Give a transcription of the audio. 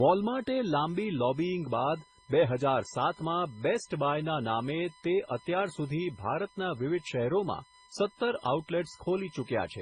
વોલમાર્ટે લાંબી લોબિઇંગ બાદ, બે હજાર સાતમાં, બેસ્ટ બાયના નામે તે અત્યાર સુધી ભારતનાં વિવિધ શહેરોમાં સત્તર આઉટલેટ્સ ખોલી ચૂક્યા છે.